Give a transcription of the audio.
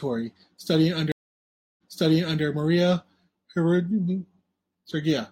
studying under Maria Herogiorgiou-Sigara.